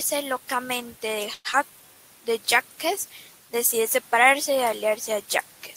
locamente de Jacques, decide separarse y aliarse a Jacques.